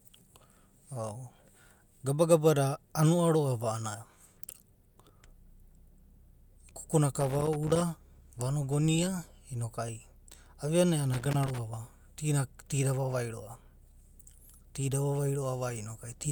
Gabagaba da anoa roa’va a’anana. e’u kuku na ka vaoura. vanogoma inaku aveanai a’anana ai gana roa ti na ka ti da avavai roa’va inoku ti